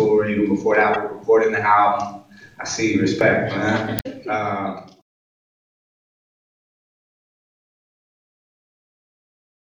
tour. Even before that, we were recording the album. I see respect, man.